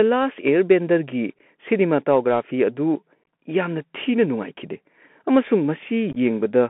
last ꯑꯦꯌꯔꯕꯦꯟꯗꯔ"ꯒꯤ cinematography ꯑꯗꯨ ꯌꯥꯝꯅ ꯊꯤꯅ ꯅꯨꯡꯉꯥꯏꯈꯤꯗꯦ ꯑꯃꯁꯨꯡ ꯃꯁꯤ ꯌꯦꯡꯕꯗ